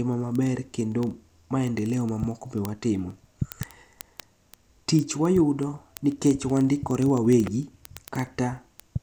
ngima maber kendo maendeleo mamoko be watimo. Tich wayudo nikech wandikore wawegi kata